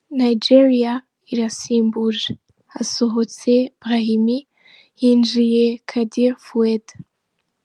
Nigeria irasimbuje hasohotse Brahimi hinjiye Kadir Foued.